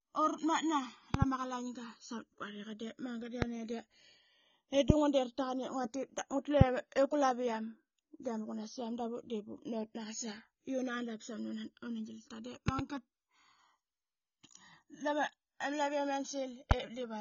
atmatna ta ma ma ama qalain ip savet gugarliqa. Diip magat da yani da i du ngua de rataqan ip ngua tit da ngutle qulaviam de ama qunasiam davat de bup nut na qasa i una da samnuna giltka qasa. De magat dama ama laviam yana sil ip diva